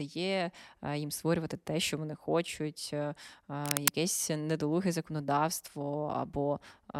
дає їм створювати те, що вони хочуть, якесь недолуге законодавство або